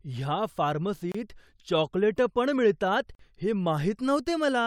ह्या फार्मसीत चॉकलेटं पण मिळतात हे माहीत नव्हते मला!